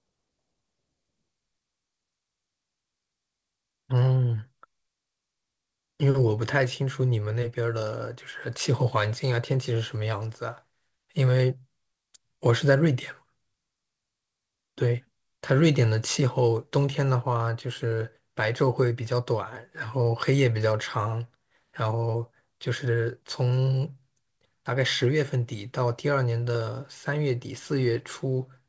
嗯。因为我不太清楚你们那边儿的就是气候环境啊，天气是什么样子啊？因为我是在瑞典嘛对，它瑞典的气候，冬天的话就是白昼会比较短，然后黑夜比较长，然后就是从大概十月份底到第二年的三月底四月初，